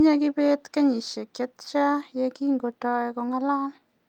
kibet kenyishek che tia ye kingotoi ko ng'alal